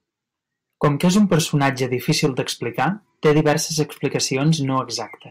Com que és un personatge difícil d'explicar, té diverses explicacions no exactes.